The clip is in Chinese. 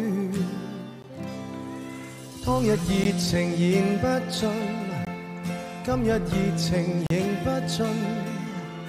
恋。当日热情燃不尽，今日热情仍不尽。